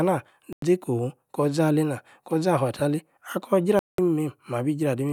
ȝi-kofu. kor-ȝi-aleinah korȝi-afua-talei. akor jradi-imimeim. mabi-jradi-imimor-kpah.